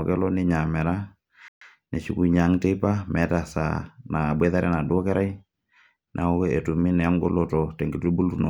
kelo ninye amera neshukunyie ang teipa meeta esaa naboitare enaduoo kerai neaku ketumi naa engoloto te kitubulunoto